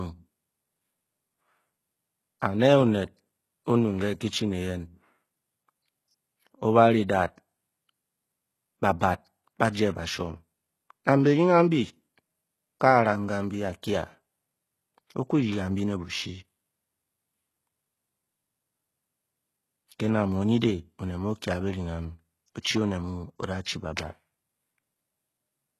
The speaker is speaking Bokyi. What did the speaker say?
enung and e onet onang ke kitchen eyen o'ba'ri ofu babat bajee ba'shwom nang byiring a'bi kr a ram kanbi a'kaa o'ku ryi kan bi ne byshu kena mu onydeng o'fu onet mu o'kye a byiryin a'bi o'chi onet ba'bat